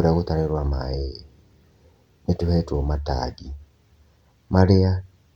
kũrĩa gũtaraura maĩĩ nĩtũhetwo matangi marĩa